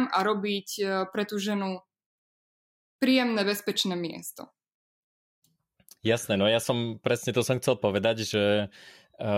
a robiť uh, pre tú ženu príjemné, bezpečné miesto. Jasné, no ja som presne to som chcel povedať, že uh,